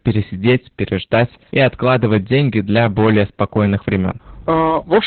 пересидеть, переждать и откладывать деньги для более спокойных времен? А, в